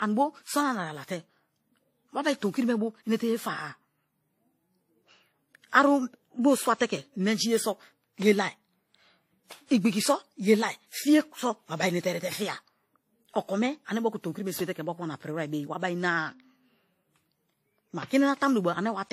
ani bo sona naira late wabari tonkiri me bo inete ye fa-a. Aru bo swate ke menji ye so ye lai, igbigi so ye lai, fiye so wabari inete fiya. Okome ane moku tomikiri me sime te ke wana piri were ye wabari ina-a kuma kini yana